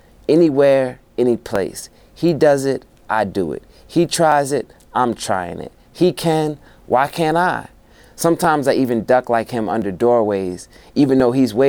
Anywhere, any place. He does it, I do it. He tries it, I'm trying it. He can, why can't I? Sometimes I even duck like him under doorways, even though he's way